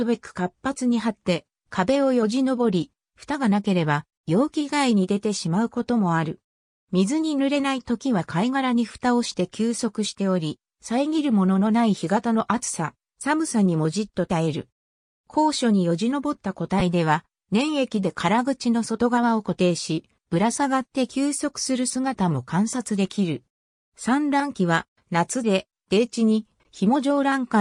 べく活発に張って、壁をよじ登り、蓋がなければ、容器外に出てしまうこともある。水に濡れない時は貝殻に蓋をして休息しており、遮るもののない干潟の暑さ、寒さにもじっと耐える。高所によじ登った個体では、粘液で殻口の外側を固定し、ぶら下がって休息する姿も観察できる。産卵期は夏で、低地に、紐状卵塊